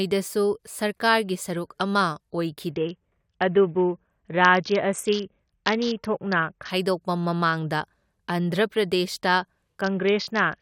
ꯀꯩꯗꯧꯉꯩꯗꯁꯨ ꯁꯔꯀꯥꯔꯒꯤ ꯁꯔꯨꯛ ꯑꯃ ꯑꯣꯏꯈꯤꯗꯦ, ꯑꯗꯨꯕꯨ ꯔꯥꯖ꯭ꯌ ꯑꯁꯤ ꯑꯅꯤ ꯊꯣꯛꯅ ꯈꯥꯏꯗꯣꯛꯄ ꯃꯃꯥꯡꯗ ꯑꯟꯙ꯭ꯔ ꯄ꯭ꯔꯗꯦꯁꯇ ꯀꯪꯒ꯭ꯔꯦꯁꯅ